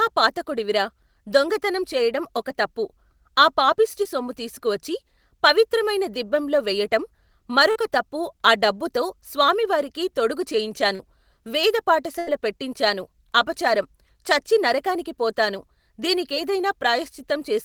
పాతకుడివిరా, దొంగతనం చెయ్యటం ఒక తప్పు, ఆ పాపిష్టి సొమ్ము తీసుకువచ్చి, పవిత్రమైన దిబ్బెంలో వెయ్యటం, మరొక తప్పు ఆ డబ్బుతో, స్వామివారికి తొడుగు చేయించాను, వేద పాఠశాల పెట్టించాను అపచారం, చచ్చి నరికానికి పోతాను దీనికేదన్నా ప్రాయశ్చిత్తం